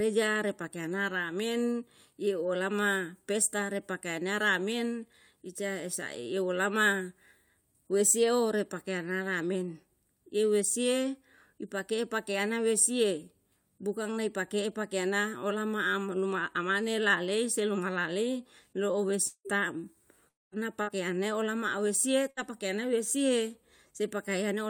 gereja repakean na ramen i olama pesta re pakean ne ramen ica esa e olama wesio re pakean na ramen i we sie i pa ke'e pakean na wesie bukan nai pake'e pakean na olama mane la'a lei selu ma la'a lei lo oue sia taam karna pakean ne olama awesie ta pakean na we'e sie se pakean na